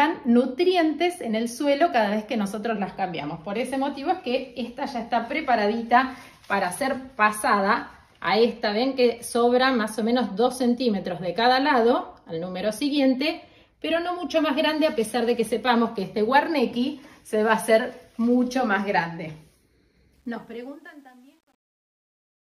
nutrientes en el suelo cada vez que nosotros las cambiamos. Por ese motivo es que esta ya está preparadita para ser pasada a esta. Ven que sobra más o menos 2 centímetros de cada lado al número siguiente, pero no mucho más grande a pesar de que sepamos que este guarnequi se va a hacer mucho más grande. Nos preguntan también con respecto a la